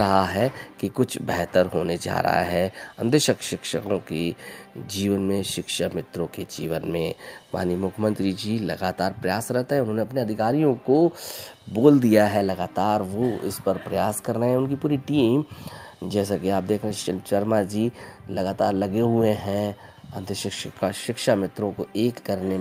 रहा है कि कुछ बेहतर होने जा रहा है अंधेशक शिक्षकों की जीवन में शिक्षा मित्रों के जीवन में माननीय मुख्यमंत्री जी लगातार प्रयासरत हैं उन्होंने अपने अधिकारियों को बोल दिया है लगातार वो इस पर प्रयास कर रहे हैं उनकी पूरी टीम जैसा कि आप देख रहे हैं शर्मा जी लगातार लगे हुए हैं अंत शिक्षा मित्रों को एक करने